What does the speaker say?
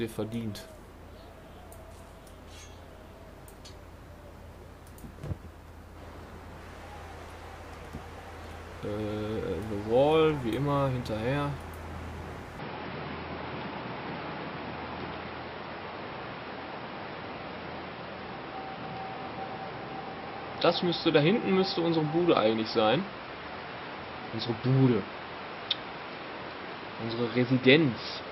dir verdient. Äh, the Wall, wie immer, hinterher. Das müsste, da hinten müsste unsere Bude eigentlich sein. Unsere Bude. Unsere Residenz.